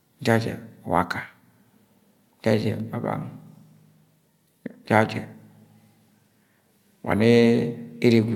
jajẹ wa Aka, jajẹ wa bang, jajẹ wa nẹ ene ga